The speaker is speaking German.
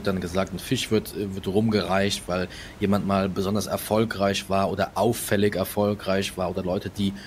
dann gesagt, ein Fisch wird, äh, wird rumgereicht, weil jemand mal besonders erfolgreich war oder auffällig erfolgreich war oder Leute, die